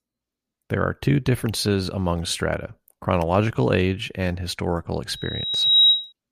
There are two differences among strata: chronological age and historical experience.